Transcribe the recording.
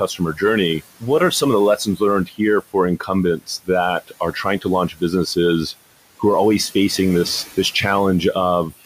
customer journey. What are some of the lessons learned here for incumbents that are trying to launch businesses who are always facing this this challenge of